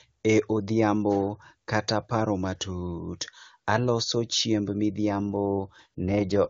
e odhiambo kata paro matut. Aloso chiemb midhiambo ne jo